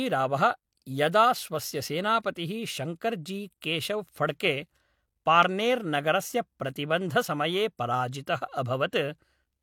यदा स्वस्य सेनापतिः शंकरजी केशव फड्के, पार्र्नेर् नगरस्य प्रतिबन्धसमये पराजितः अभवत्